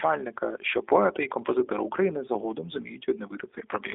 градоначальника, що поети і композитори України згодом зуміють відновити цей пробіл